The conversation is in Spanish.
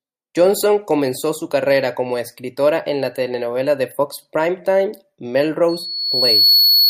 Johnson comenzó su carrera como escritora en la telenovela de Fox primetime "Melrose Place".